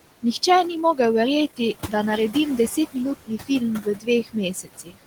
Nihče ni mogel verjeti, da naredim desetminutni film v dveh mesecih.